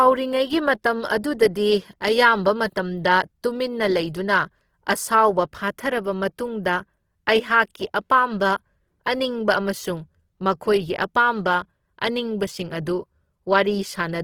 ꯁꯥꯎꯔꯤꯉꯩꯒꯤ ꯃꯇꯝ ꯑꯗꯨꯗꯗꯤ ꯑꯌꯥꯝꯕ ꯃꯇꯝꯗ ꯇꯨꯃꯤꯟꯅ ꯂꯩꯗꯨꯅ ꯑꯁꯥꯎꯕ ꯐꯥꯊꯔꯕ ꯃꯇꯨꯡꯗ ꯑꯩꯍꯥꯛꯀꯤ ꯑꯄꯥꯝꯕ ꯑꯅꯤꯡꯕ ꯑꯃꯁꯨꯡ ꯃꯈꯣꯏꯒꯤ ꯑꯄꯥꯝꯕ ꯑꯅꯤꯡꯕꯁꯤꯡ ꯑꯗꯨ ꯋꯥꯔꯤ ꯁꯥꯟꯅꯗꯨꯅ